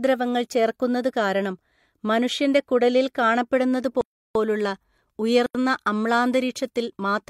ദഹനദ്രവങ്ങള്‍ ചേർക്കുന്നത് കാരണം മനുഷ്യന്‍റെ കുടലിൽ കാണപ്പെടുന്നത് പോലുള്ള ഉയർന്ന അമ്ലാന്തരീക്ഷത്തിൽ